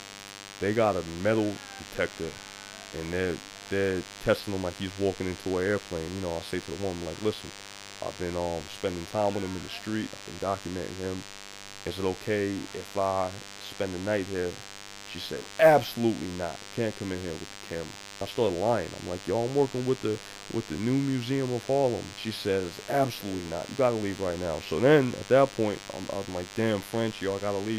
they got a metal detector, and they're they're testing him like he's walking into an airplane. You know, I say to the woman like, listen, I've been um spending time with him in the street. I've been documenting him. Is it okay if I spend the night here? She said, absolutely not. Can't come in here with the camera. I started lying. I'm like, yo, I'm working with the with the new museum of Harlem. She says, absolutely not. You gotta leave right now. So then, at that point, I'm, I'm like, damn, French, y'all gotta leave,